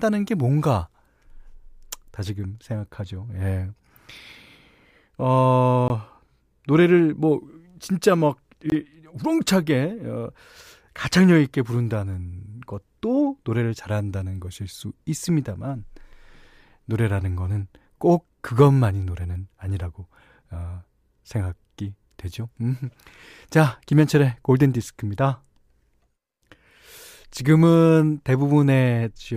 게 뭔가, 다시금 생각하죠. 예. 어, 노래를 뭐 진짜 막 우렁차게 어, 가창력 있게 부른다는 것도 노래를 잘한다는 것일 수 있습니다만 노래라는 거는 꼭 그것만이 노래는 아니라고 어, 생각이 되죠. 음. 자, 김현철의 골든 디스크입니다. 지금은 대부분의